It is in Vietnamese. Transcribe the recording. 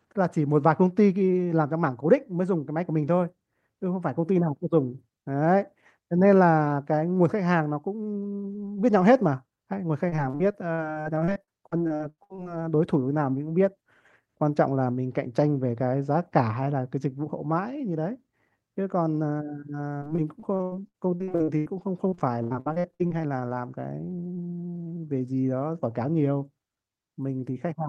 Tức là chỉ một vài công ty làm trong mảng cố định mới dùng cái máy của mình thôi chứ không phải công ty nào cũng dùng đấy Cho nên là cái nguồn khách hàng nó cũng biết nhau hết mà Hay, nguồn khách hàng biết ờ, nhau hết quan ờ, cũng ờ, đối thủ như nào mình cũng biết quan trọng là mình cạnh tranh về cái giá cả hay là cái dịch vụ hậu mãi như đấy chứ còn ờ, ờ, mình cũng không, công ty mình thì cũng không không phải làm marketing hay là làm cái về gì đó quảng cáo nhiều mình thì khách hàng